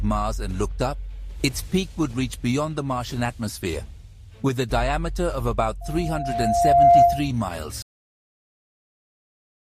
Mars and looked up, its peak would reach beyond the Martian atmosphere, with a diameter of about 373 miles,